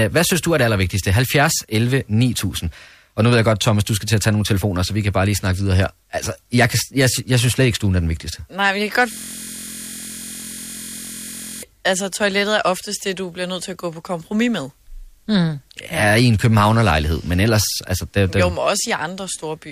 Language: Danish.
øh, hvad synes du er det allervigtigste? 70 11 9000. Og nu ved jeg godt, Thomas, du skal til at tage nogle telefoner, så vi kan bare lige snakke videre her. Altså, jeg, kan, jeg, jeg synes slet ikke, stuen er den vigtigste. Nej, men jeg kan godt altså, toilettet er oftest det, du bliver nødt til at gå på kompromis med. Mm. Ja, i en københavnerlejlighed, men ellers... Altså, det, det... Jo, men også i andre store byer